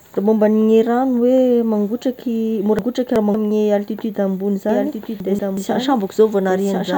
Ny momba gne ragno moe mangotraky, mora mangotraky amin'ny altitude ambony zagny, de sambako zao vao nahare an'izany.